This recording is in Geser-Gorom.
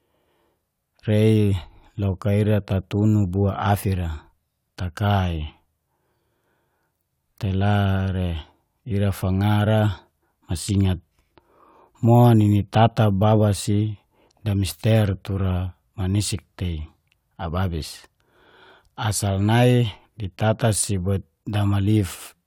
Rei loka ira tatunu bo afira, takaa i tela re ira fanga ra masingat. Mo nini tata baba si damister tura manisik tei ababis, asal nai ditata si boit damalif